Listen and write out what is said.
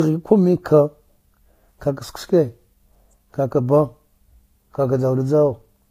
deghin da komka ka, ka skwa ski, ka ba ka juwda juwa